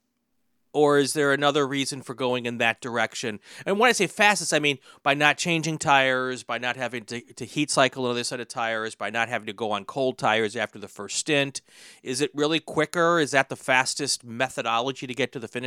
or is there another reason for going in that direction? And when I say fastest, I mean by not changing tires, by not having to, to heat cycle another set of tires, by not having to go on cold tires after the first stint. Is it really quicker? Is that the fastest methodology to get to the finish